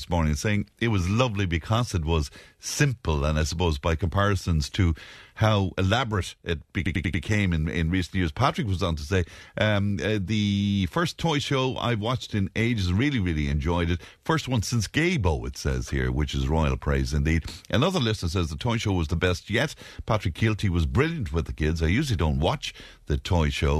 this morning saying it was lovely because it was simple, and I suppose by comparisons to how elaborate it became in, in recent years. Patrick was on to say um, uh, the first toy show I watched in ages, really really enjoyed it. First one since Gaybo, it says here, which is royal praise indeed. Another listener says the toy show was the best yet. Patrick Kielty was brilliant with the kids. I usually don't watch the toy show,